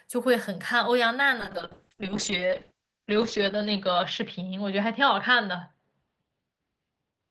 就会很看欧阳娜娜的留学留学的那个视频，我觉得还挺好看的。